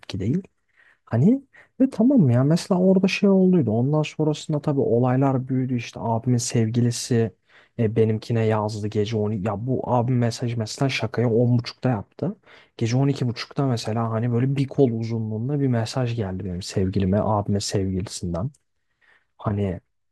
değil. Hani ve tamam ya mesela orada şey olduydu. Ondan sonrasında tabii olaylar büyüdü. İşte abimin sevgilisi e, benimkine yazdı gece 10. Ya bu abim mesaj mesela şakayı on buçukta yaptı. Gece on iki buçukta mesela hani böyle bir kol uzunluğunda bir mesaj geldi benim sevgilime, abime sevgilisinden. Hani